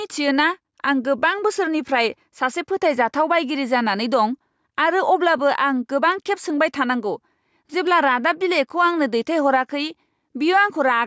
मिथियो ना, आं गोबां बोसोरनिफ्राय सासे फोथायजाथाव बायगिरि जानानै दं, आरो अब्लाबो आं गोबांखेब सोंबाय थानांगौ, जेब्ला रादाब बिलाइखौ आंनो दैथायहराखै। बियो आंखौ रागा